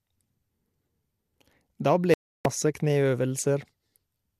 - Da ble masse kneøvelser.